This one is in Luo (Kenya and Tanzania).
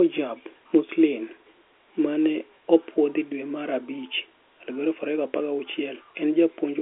Muslin, mane opwodhidwe mar abich 2016, en japuonj